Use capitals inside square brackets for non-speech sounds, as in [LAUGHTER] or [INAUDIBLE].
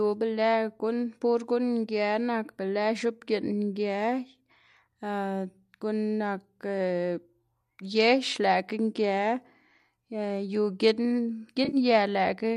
be lë guꞌn pur guꞌn nge nak be lë x̱oꞌbgiꞌn nge, [HESITATION] guꞌn nak [HESITATION] yex lëꞌkga nge [HESITATION] yu giꞌn giꞌn ye lëꞌkga